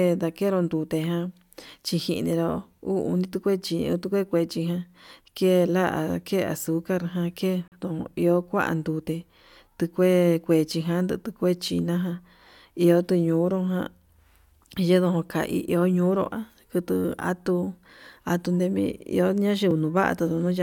dakenro dute ján chichiniru uu tukue chininru tukue kechijan kela ke azucar jan ke ton iho kuan ndute, tukue kuechijan tukuechi najan iho tuñunrujan yendo ka hi iho kuenta ñunrujan kutu atuu atuu nevi iho ndayunu hatu yunduna